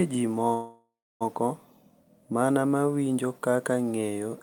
ji moko mana ma winjo kaka ng’eyo